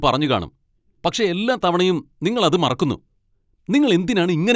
പറഞ്ഞു കാണും, പക്ഷേ എല്ലാ തവണയും നിങ്ങൾ അത് മറക്കുന്നു, നിങ്ങൾ എന്തിനാണ് ഇങ്ങനെ